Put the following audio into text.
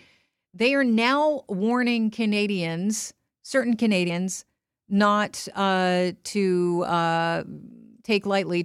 They are now warning Canadians, certain Canadians, not uh, to uh, take lightly